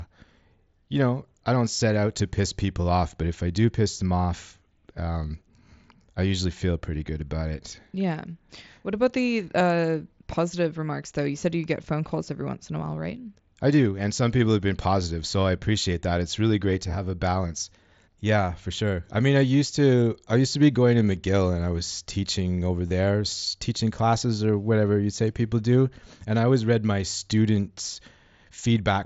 you know I don't set out to piss people off, but if I do piss them off, um, I usually feel pretty good about it. Yeah. What about the uh, positive remarks though? You said you get phone calls every once in a while, right? I do, and some people have been positive, so I appreciate that. It's really great to have a balance. Yeah, for sure. I mean, I used to I used to be going to McGill and I was teaching over there, teaching classes or whatever you'd say people do, and I always read my students' feedback